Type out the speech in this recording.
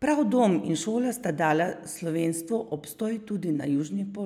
Prav dom in šola sta dala slovenstvu obstoj tudi na južni